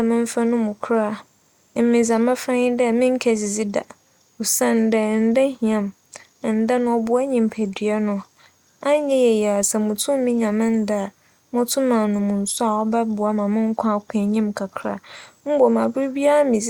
memfa no mu kor a, emi dza mebɛfa nye dɛ mennkedzidzi da osiandɛ nda hia me. Nda boa nyimpadua no, annyɛ yie a sɛ mutum menya me nda a, mobotum m'anom nsu a ͻbͻboa ma me nkwa akͻ enya kakra mbom aber biara